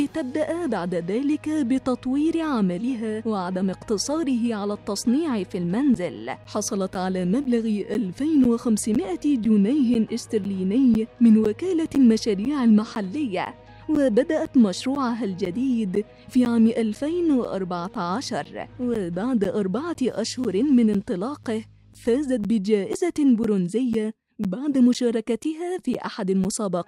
لتبدأ بعد ذلك بتطوير عملها وعدم اقتصاره على التصنيع في المنزل حصلت على مبلغ 2500 جنيه استرليني الوطني من وكالة المشاريع المحلية وبدأت مشروعها الجديد في عام 2014 وبعد أربعة أشهر من انطلاقه فازت بجائزة برونزية بعد مشاركتها في أحد المسابقات